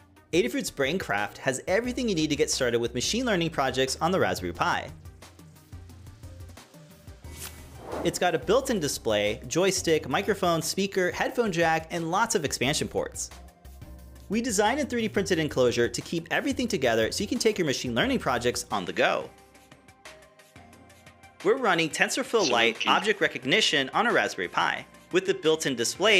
Adafruit's BrainCraft has everything you need to get started with machine learning projects on the Raspberry Pi. It's got a built-in display, joystick, microphone, speaker, headphone jack, and lots of expansion ports. We designed a 3D printed Enclosure to keep everything together so you can take your machine learning projects on the go. We're running TensorFlow Lite object recognition on a Raspberry Pi. With the built-in display,